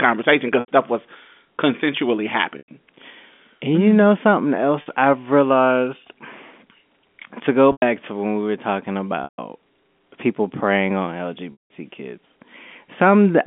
conversation cuz stuff was consensually happening. And you know something else I've realized to go back to when we were talking about people preying on LGBT kids, something that